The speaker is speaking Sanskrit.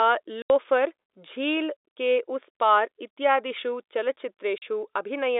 लोफर, झील के उस पार इत्यादिषु चलच्चित्रेषु अभिनयम्